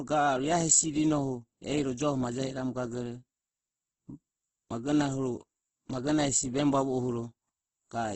ehi ro joho majahi i ramu gagoro magona hesi vemu vavu huro ga a